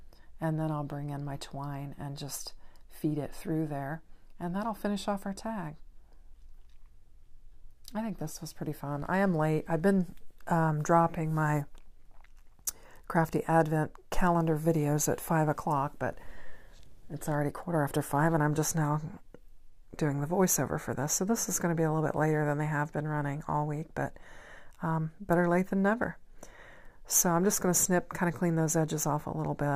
And then I'll bring in my twine and just feed it through there. And that'll finish off our tag. I think this was pretty fun. I am late. I've been um, dropping my Crafty Advent calendar videos at 5 o'clock, but it's already quarter after 5 and I'm just now doing the voiceover for this. So this is going to be a little bit later than they have been running all week, but um, better late than never. So I'm just going to snip, kind of clean those edges off a little bit,